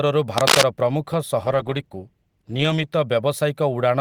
ଭାରତର ପ୍ରମୁଖ ସହରଗୁଡ଼ିକୁ ନିୟମିତ ବ୍ୟବସାୟିକ ଉଡ଼ାଣ